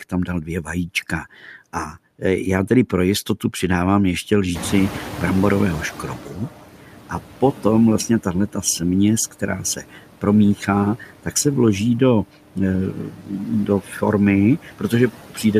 tam dal dvě vajíčka. A e, já tedy pro jistotu přidávám ještě lžíci bramborového škrobu, a potom vlastně tahle ta směs, která se promíchá, tak se vloží do, e, do formy, protože přijde to